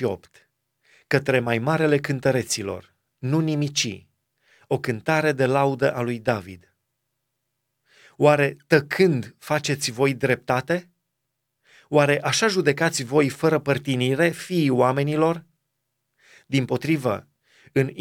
către mai marele cântăreților, nu nimici, o cântare de laudă a lui David. Oare tăcând faceți voi dreptate? Oare așa judecați voi fără părtinire fiii oamenilor? Din potrivă, în